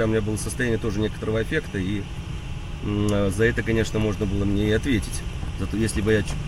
у меня было состояние тоже некоторого эффекта, и э, за это, конечно, можно было мне и ответить. Зато если бы я